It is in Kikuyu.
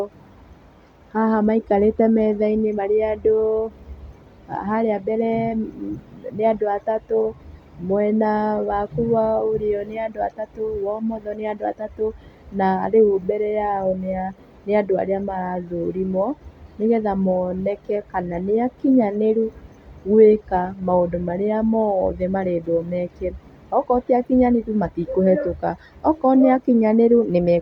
haha maikarĩte methainĩ marĩ andũ. Harĩa mbere nĩ andũ atatũ, mwena waku wa ũrio nĩ andũ atatũ wa umotho ni andu atatu na riu mbere yao ni andu arĩa marathũrimwo nĩgetha moneke kana nĩakinyanĩru gwĩka maũndũ marĩa mothe marendwo meke. Angikorwo ti akinyanĩru matikũhĩtũka, angikorwo nĩ akinyanĩru